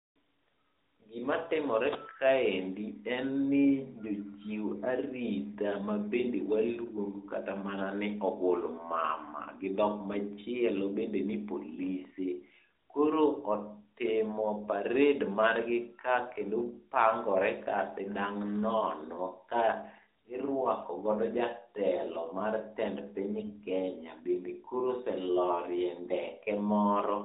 Gima timore kaendi en ni jochiw arita mabende waluongo kata mana ni ogulmama gi dhok machielo bende ni polise. Koro otimo parade margi ka kendo pangore ka sindang' nono ka irwakogo jatend piny Kenya bende koro oselorie ndeke moro.